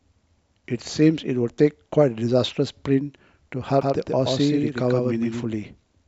it seems it would take quite disastrous print to help the Aussie recovered meaningfully